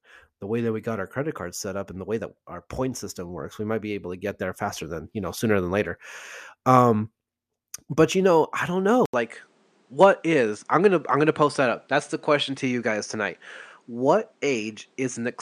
the way that we got our credit cards set up and the way that our point system works, we might be able to get there faster than, you know, sooner than later. Um, but you know, I don't know. Like, what is? I'm gonna I'm gonna post that up. That's the question to you guys tonight. What age is an